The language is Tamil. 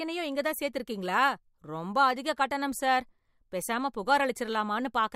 பையனையும் இங்க தான் சேத்து இருக்கீங்களா, ரொம்ப அதிக கட்டணம் சார். பேசாம புகாரளிச்சுரலாமான்னு பாக்கறேன்.